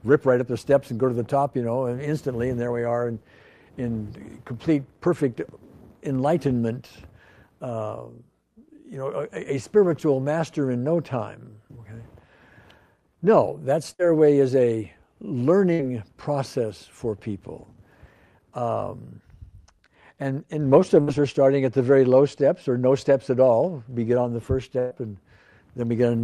rip right up the steps and go to the top you know and instantly and there we are in, in complete perfect enlightenment uh, you know, a, a, spiritual master in no time. Okay? No, that stairway is a learning process for people. Um, and, and most of us are starting at the very low steps or no steps at all. We get on the first step and then we get